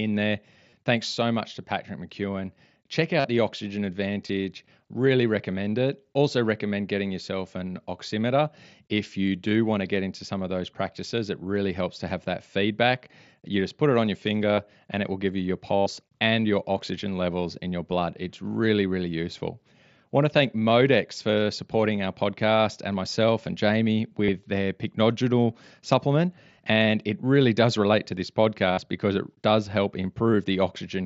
in there. Thanks so much to Patrick McKeown. Check out the Oxygen Advantage. Really recommend it. Also, recommend getting yourself an oximeter if you do want to get into some of those practices. It really helps to have that feedback. You just put it on your finger and it will give you your pulse and your oxygen levels in your blood. It's really, really useful. I want to thank Modex for supporting our podcast and myself and Jamie with their Pycnodrol supplement. And it really does relate to this podcast because it does help improve the oxygen